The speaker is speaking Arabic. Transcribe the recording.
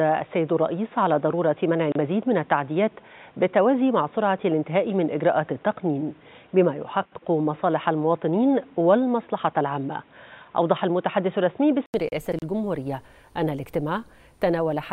السيد الرئيس على ضرورة منع المزيد من التعديات بالتوازي مع سرعة الانتهاء من إجراءات التقنين بما يحقق مصالح المواطنين والمصلحة العامة أوضح المتحدث الرسمي باسم رئاسة الجمهورية أن الاجتماع تناول